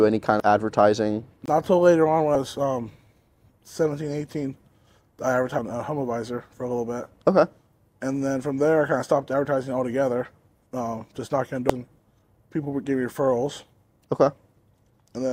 any kind advertising. Not till later on when was um, 17, 18, I advertised on uh, Advisor for a little bit. Okay. And then from there, I kind of stopped advertising altogether, um, just knocking on doors and people would give me referrals. Okay. And